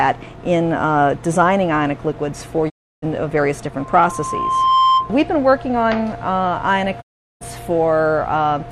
that in uh, designing ionic liquids for in uh, various different processes. We've been working on uh, ionic for uh,